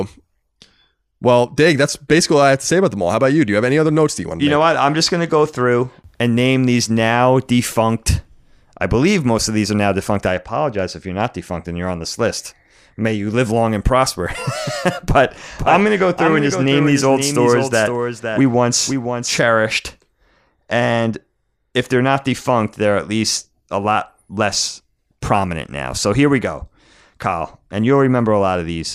well, Dig, that's basically all I have to say about them mall. How about you? Do you have any other notes that you want to You make? know what? I'm just going to go through and name these now defunct. I believe most of these are now defunct. I apologize if you're not defunct and you're on this list. May you live long and prosper. but I'm going to go through and just name these old stores that we once cherished. And if they're not defunct, they're at least a lot less prominent now. So here we go, Kyle. And you'll remember a lot of these